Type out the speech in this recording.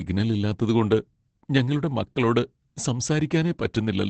Signal ഇല്ലാത്തതുകൊണ്ട് ഞങ്ങളുടെ മക്കളോട് സംസാരിക്കാനേ പറ്റുന്നില്ലല്ലോ.